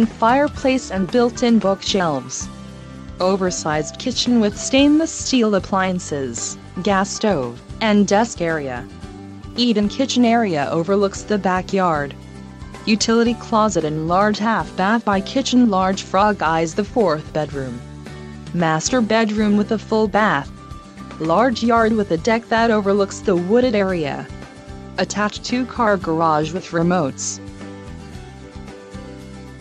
fireplace and built-in bookshelves. Oversized kitchen with stainless steel appliances, gas stove, and desk area. Eat-in kitchen area overlooks the backyard utility closet and large half bath by kitchen large frog eyes the fourth bedroom. Master bedroom with a full bath. Large yard with a deck that overlooks the wooded area. Attached two-car garage with remotes.